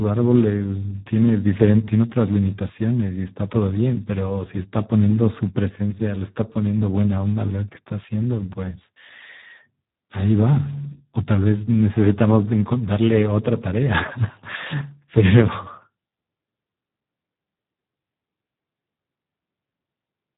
árboles tiene diferente, tiene otras limitaciones y está todo bien, pero si está poniendo su presencia, le está poniendo buena onda a lo que está haciendo, pues ahí va. O tal vez necesitamos de encon- darle otra tarea. Pero,